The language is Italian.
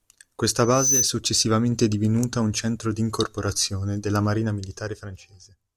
Questa base è successivamente divenuta un centro d'incorporazione della Marina militare francese.